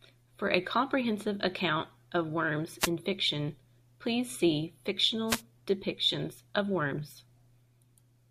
For a comprehensive account of worms in fiction, please see Fictional depictions of worms.